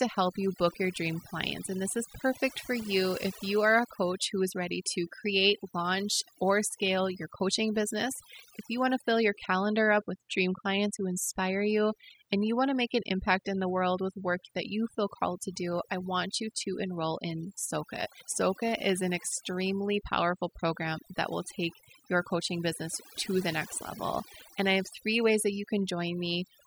to help you book your dream clients. And this is perfect for you if you are a coach who is ready to create, launch, or scale your coaching business. If you want to fill your calendar up with dream clients who inspire you and you want to make an impact in the world with work that you feel called to do, I want you to enroll in SOCA. SOCA is an extremely powerful program that will take your coaching business to the next level. And I have three ways that you can join me